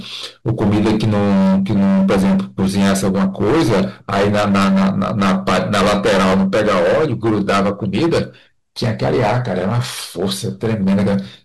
ou comida que não, que não, por exemplo, cozinhasse alguma coisa, aí na, na, na, na, na parte- na lateral não pega óleo, grudava a comida, tinha que arear, cara, era uma força tremenda, cara,